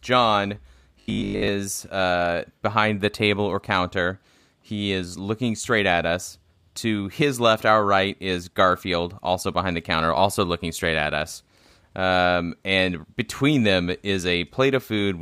John he is uh, behind the table or counter. He is looking straight at us. To his left, our right, is Garfield, also behind the counter, also looking straight at us. Um, and between them is a plate of food